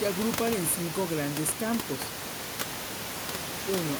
agrupan en cinco grandes campos. 1.